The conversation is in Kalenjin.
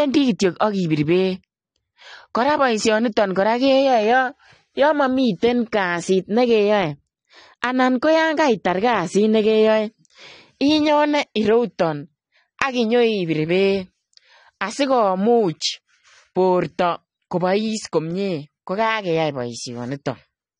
iwendii kityoi agibir beek kora boishanitoon keyae yaan mamiten kasiit nekeyae anan ko yaan kaitar kasiit nekeyae Inyone ireuu yutoon aginyo ibiir beek asikomuuch bortoo kobais komyei ko kageyai boisioniton.